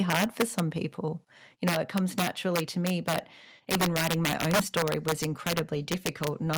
hard for some people. You know, it comes naturally to me, but even writing my own story was incredibly difficult. And I'm